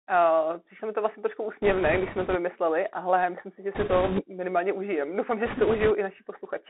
Přišlo mi to vlastně trošku úsměvné, když jsme to vymysleli, ale myslím si, že si to minimálně užijem. Doufám, že si to užijou i naši posluchači.